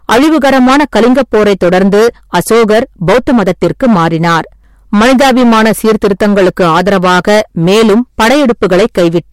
அழிவுகரமான கலிங்கப் போரைத் தொடர்ந்து அசோகர் பெளத்த மதத்திற்கு மாறினார், மனிதாபிமான சீர்திருத்தங்களுக்கு ஆதரவாக மேலும் படையெடுப்புகளைக் கைவிட்டார்.